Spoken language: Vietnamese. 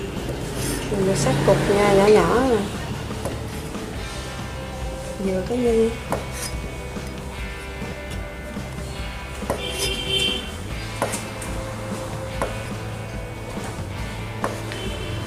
mình sắc cục nha nhỏ nhỏ nè vừa cái nhân